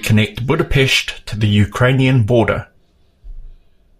connect Budapest to the Ukrainian border.